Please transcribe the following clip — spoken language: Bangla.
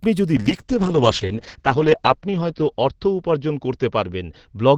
আপনি যদি লিখতে ভালোবাসেন, তাহলে আপনি হয়তো অর্থ উপার্জন করতে পারবেন, ব্লগিং